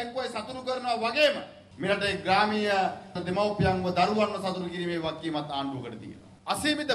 බැංකුවයි සතුටු කරනවා වගේම මෙරටේ ග්‍රාමීය දෙමව්පියන්ව දරුවන්ව සතුටු කිරීමේ වගකීමත් ආණ්ඩුවකට තියෙනවා. අසීමිත